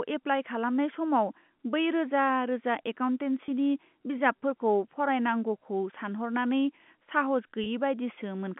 apply खालामनाय समाव बै रोजा रोजा एकाउन्टेनसिनि बिजाबफोरखौ फरायनांगौखौ सानहरनानै साहस गैयैबायदिसो